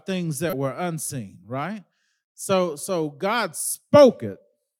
things that were unseen, right? So, so God spoke it